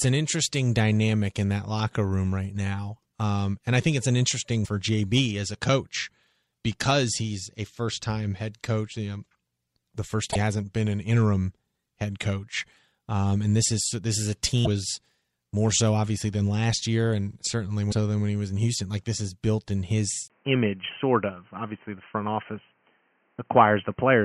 an interesting dynamic in that locker room right now, um, and I think it's an interesting for JB as a coach because he's a first time head coach. You know, the first hasn't been an interim head coach. Um, and this is this is a team was more so obviously than last year, and certainly so than when he was in Houston. Like this is built in his image, sort of. Obviously, the front office acquires the players,